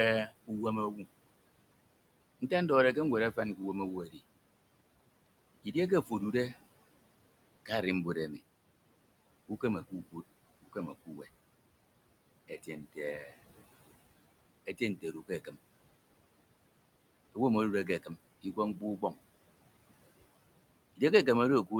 k umen owu ntak ndọhọde ke ñwed afam kumem owu edi, idieke ofo odude ke arimbud emi ukeneke ukud ukeneke uwed etie nte, etie nte odu ke ekim owu emi odude ke ekim ikwe mkpo ukpọñ idieke ekemede okud,